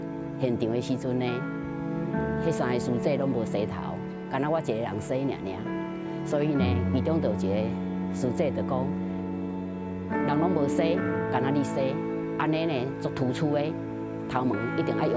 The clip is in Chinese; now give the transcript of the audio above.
现场的时阵呢，迄三个师姐拢无洗头，干那我一个人洗了了，所以呢，其中就一个师姐就讲，人拢无洗，干那你洗，安尼呢就突出的，头毛一定爱用